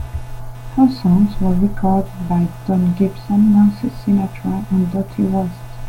Her songs were recorded by Don Gibson, Nancy Sinatra, and Dottie West.